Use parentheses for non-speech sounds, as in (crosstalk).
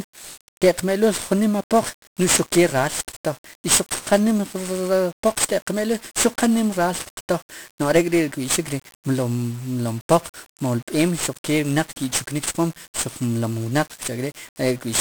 te'q me'lul ju nima poq no'j xuqke raal xtiqtoj i xuq qanim poq xrtiqme' (hesitation) lul xuq qanim raal xtitoj no'j are'kri' ri kb'ixik mlom poq molb'eem xuqke wnaq ki'chuknik chpom mlom wnaq kcha'kri' are'kb'i'xik